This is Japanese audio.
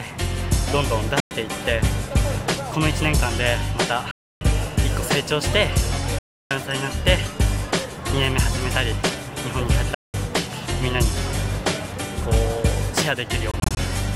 どんどん出ていってこの1年間でまた成長してダンサーになって2年目始めたり日本に帰ったみんなにこうシェアできるような